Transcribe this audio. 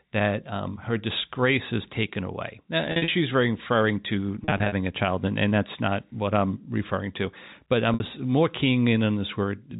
that um, her disgrace is taken away, and she's referring to not having a child, and, and that's not what I'm referring to, but I'm more keying in on this word